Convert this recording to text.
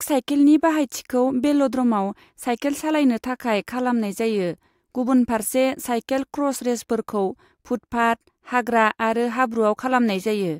सायखेलनि बाहायथिखौ बेल'द्रमाव सायखेल सालायनो थाखाय खालामनाय जायो, गुबुनफारसे सायखेल क्र'स रेसफोरखौ, फुटपाथ, हाग्रा आरो हाब्रुआव खालामनाय जायो।